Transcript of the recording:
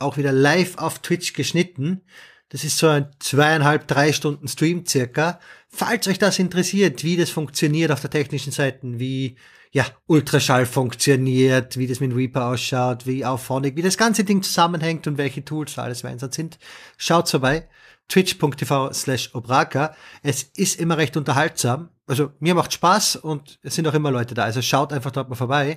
auch wieder live auf Twitch geschnitten. Das ist so ein zweieinhalb, drei Stunden Stream circa. Falls euch das interessiert, wie das funktioniert auf der technischen Seite, wie ja, Ultraschall funktioniert, wie das mit Reaper ausschaut, wie Auphonic, wie das ganze Ding zusammenhängt und welche Tools alles im Einsatz sind, schaut vorbei. twitch.tv slash obraka. Es ist immer recht unterhaltsam. Also mir macht Spaß und es sind auch immer Leute da. Also schaut einfach dort mal vorbei.